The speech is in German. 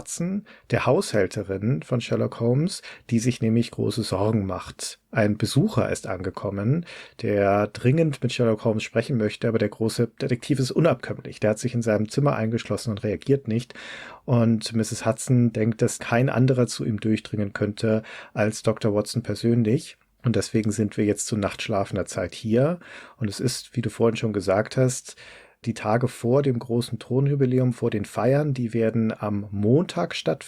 Hudson, der Haushälterin von Sherlock Holmes, die sich nämlich große Sorgen macht. Ein Besucher ist angekommen, der dringend mit Sherlock Holmes sprechen möchte, aber der große Detektiv ist unabkömmlich. Der hat sich in seinem Zimmer eingeschlossen und reagiert nicht. Und Mrs. Hudson denkt, dass kein anderer zu ihm durchdringen könnte als Dr. Watson persönlich. Und deswegen sind wir jetzt zu nachtschlafender Zeit hier. Und es ist, wie du vorhin schon gesagt hast, die Tage vor dem großen Thronjubiläum, vor den Feiern, die werden am Montag